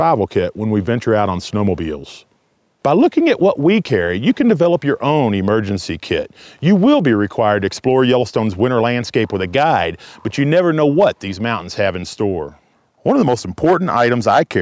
survival kit when we venture out on snowmobiles. By looking at what we carry, you can develop your own emergency kit. You will be required to explore Yellowstone's winter landscape with a guide, but you never know what these mountains have in store. One of the most important items I